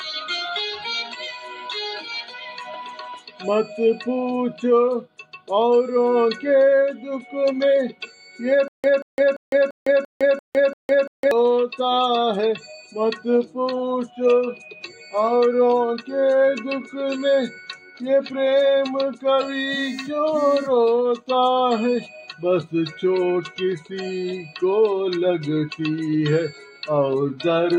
मत पूछो औरों के दुख में ये रोता है मत पूछो औरों के दुख में ये प्रेम कवि क्यों रोता है बस चोट किसी को लगती है और दर्द